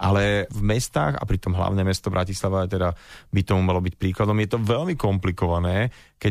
Ale v mestách, a pritom hlavné mesto Bratislava teda by tomu malo byť príkladom, je to veľmi komplikované, keď